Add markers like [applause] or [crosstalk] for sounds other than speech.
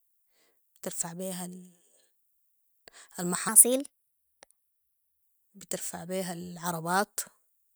بترفع بيها [hesitation] المحاصيل بترفع بيها العربات